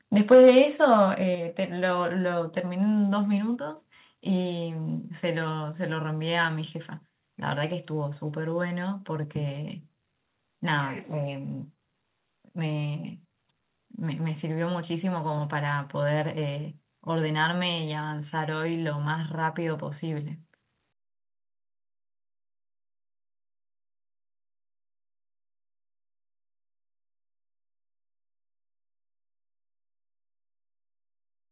Después de eso, eh, te- lo, lo terminé en dos minutos y mm, se lo, se lo reenvié a mi jefa. La verdad que estuvo súper bueno porque, nada, eh, me, me- me sirvió muchísimo como para poder eh, ordenarme y avanzar hoy lo más rápido posible.